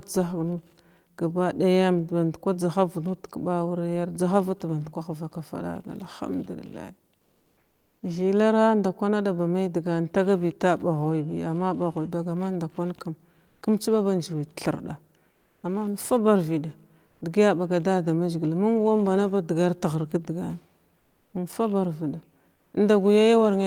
njzch muda gabadaya yamd bandkwa jzaharət bandkwah nuda alhamdullah zəlara ndakwan adaba may dəgan tagabi ta bagwa bi amma ɓag-ghəyɓalg amma ndakwan kam kum tsuba ba njəy da thirda amma infaɓar vəda dəgəya aɓaga dadamazəgila məng wan mɓana ba dəgar taghir ka dagan infaɓa arvəɗa indagyayawarnay